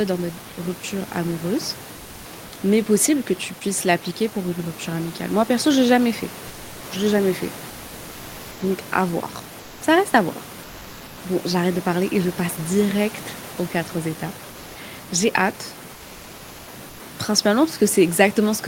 en mode rupture amoureuse, mais possible que tu puisses l'appliquer pour une rupture amicale. Moi, perso, j'ai jamais fait. Je l'ai jamais fait. Donc, à voir. Ça reste à voir. Bon, j'arrête de parler et je passe direct aux quatre étapes. J'ai hâte principalement parce que c'est exactement ce que